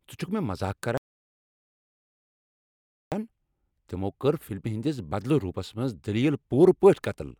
ژٕ چُھکھ مےٚ مذاق كران ؟ تمو کٔر فلمہ ہندس بدلہ روپس منز دلیل پوٗرٕ پٲٹھۍ قتل۔